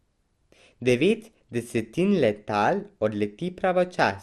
Devet desetin letal odleti pravočasno.